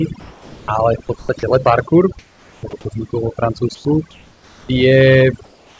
Ale v podstate le parkour lebo to vzniklo vo Francúzsku, je